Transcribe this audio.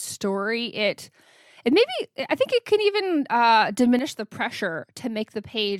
story, it and maybe I think it can even uh, diminish the pressure to make the page